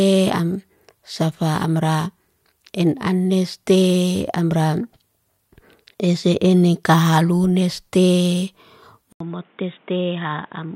herte, am safa amra en aneste amra ese enek kaha luneste bomot teste ha am